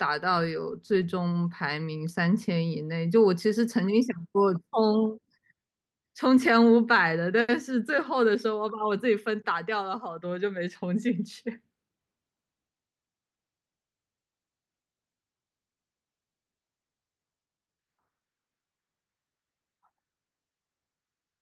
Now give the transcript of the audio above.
打到有最终排名三千以内，就我其实曾经想过冲。充前五百的，但是最后的时候我把我自己分打掉了好多，就没充进去。